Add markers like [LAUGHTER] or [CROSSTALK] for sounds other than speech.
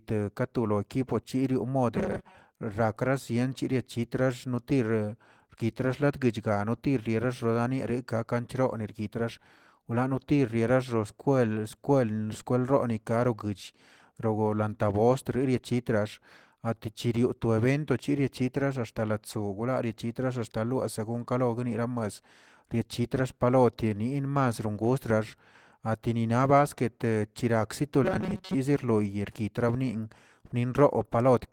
kato lo equipo chi omode rakrasienchi chitra xnotir [HESITATION] kirtralach guechgano tiriera xedarniet ka kanchroneri traxt ranotir razo skwel skwen skwelrorikar kuch rogalantaboo estreria chita, atichirioꞌ to evento erichitria axta lo chsogolari chit axta lowa según ogniramas, riechitra xpal tiene mas rongoorax atinina basquetə chirakzi tolanich yerlo yerki tramni nimrod palot ke